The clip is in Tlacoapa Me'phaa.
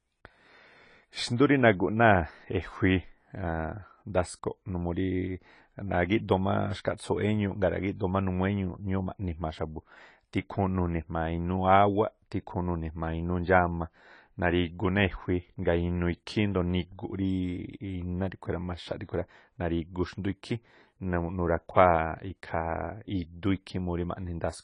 Xndú rí naguꞌ náa̱ e̱jui̱i aan ndaꞌko̱ꞌ numuu rí ra̱gíꞌdoo má xkátsooꞌ éñuuꞌ ngaañ ngaa̱ ragíꞌdoo má numuu wéñuuꞌ, ñúúꞌ ma̱ꞌni̱ jma̱a xa̱bu̱ tikhuun nuni̱ jma̱a inúú awáꞌ, tikhuu nuni̱ jma̱a inúú ndxama nariguu náa̱ e̱jui̱i ngaa̱ ríndo̱o nigu̱ꞌ iná ríꞌkhui rá, maxaꞌ ríkhui̱ rá, narigu xndú ikhí nurakhuáa̱ ikhaa idú ikhí murí ma̱ꞌni ndaku̱ꞌ,